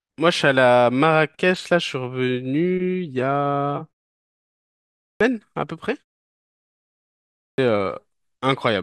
moi, je suis allé à Marrakech, là, je suis revenu il y a semaines, à peu près. euh, incroyable.